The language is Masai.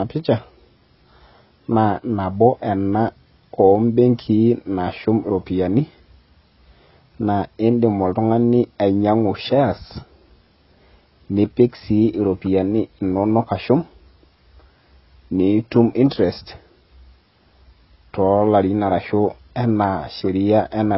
picha, naa nabo ena obenkii naashum iropiyiani, na idim oltung'ani ainyang'u shares ,nipik sii iropiyiani inonok ashum, nitum interest tolarin arashu enaa sheria enaduo